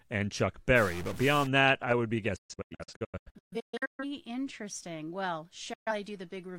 and Chuck Berry. But beyond that, I would be guessing. But yes, go ahead. Very interesting. Well, shall I do the big